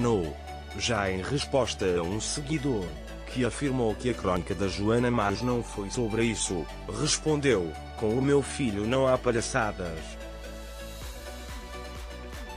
terminou. Já em resposta a um seguidor que afirmou que a crônica da Joana Marques não foi sobre isso, respondeu: Com o meu filho não há palhaçadas.